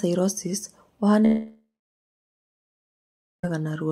psoariasis, ũhanĩkaga narua.